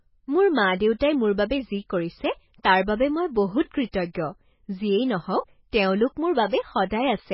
মোৰ মা দেউতাই মোৰ বাবে যি কৰিছে তাৰ বাবে মই বহুত কৃতজ্ঞ। যিয়েই নহওক তেওঁলোক মোৰ বাবে সদায় আছে।